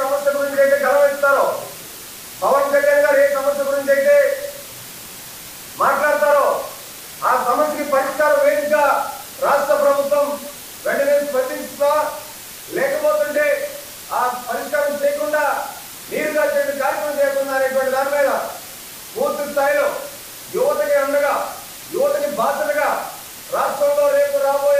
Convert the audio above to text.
సమస్య గురించి అయితే గలవెత్తారో పవన్ కళ్యాణ్ గారు ఏ సమస్య గురించి అయితే మాట్లాడతారో ఆ సమస్యకి పరిష్కార వేదికగా రాష్ట్ర ప్రభుత్వం వెంటనే స్పందిస్తా లేకపోతుంటే ఆ పరిష్కారం చేయకుండా నీరు కాచేటువంటి కార్యక్రమం చేస్తున్నా అనేటువంటి దాని మీద పూర్తి స్థాయిలో యువతకి అండగా యువతకి బాసలుగా రాష్ట్రంలో రేపు రాబోయే